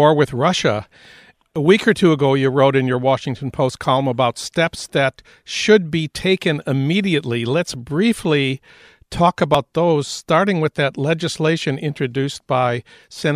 war with Russia. A week or two ago, you wrote in your Washington Post column about steps that should be taken immediately. Let's briefly talk about those, starting with that legislation introduced by Senator